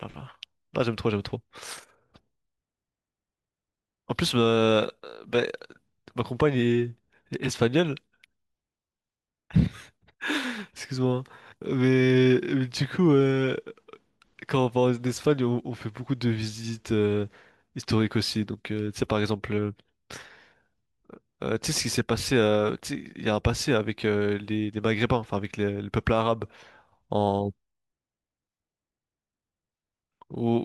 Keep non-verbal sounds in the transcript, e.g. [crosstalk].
là là. Ah, j'aime trop, j'aime trop. En plus, ma, bah, ma compagne est, est espagnole, [laughs] excuse-moi. hein. Mais, mais du coup, euh, quand on va en Espagne, on, on fait beaucoup de visites euh, historiques aussi. Donc, euh, tu sais, par exemple, euh, euh, tu sais ce qui s'est passé, euh, tu sais, il y a un passé avec euh, les, les Maghrébins, enfin avec les- le peuple arabe. En, Ou-